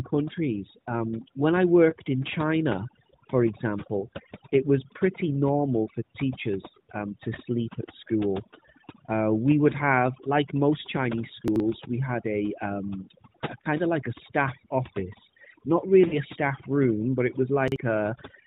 countries. Um, when I worked in China for example, it was pretty normal for teachers um, to sleep at school. Uh, we would have, like most Chinese schools, we had a, um, a kind of like a staff office, not really a staff room, but it was like a,